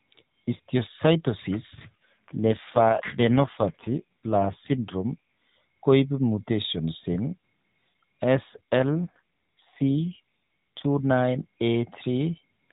Histiocytosis lyphadenopathy plus syndrome koibu mutations eng' SLC29A3